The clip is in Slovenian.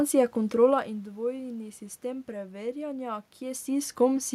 je kontrola in dvojni sistem preverjanja, kje si, s kom